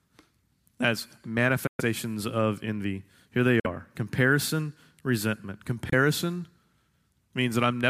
as manifestations of envy. Here they are comparison, resentment. Comparison means that I'm